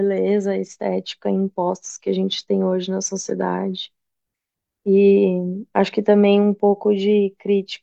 beleza estética impostos que a gente tem hoje na sociedade. E acho que também um pouco de crítica